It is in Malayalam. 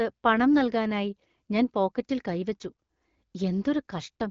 പണം നൽകാനായി ഞാൻ പോക്കറ്റിൽ കൈ വച്ചു. എന്തൊരു കഷ്ടം,